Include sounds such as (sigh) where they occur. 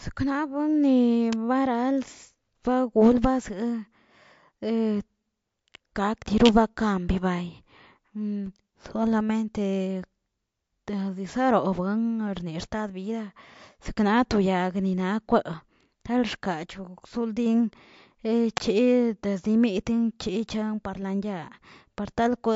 Sakna buenni barals fue gol ba zaa, (hesitation) kaꞌk' terobakan bibayi, solamente te desaronrbuen arnistad vida sekna to yag bina kweꞌe talxkachoksoꞌldin eche desimitin yichan parlanyaa, partal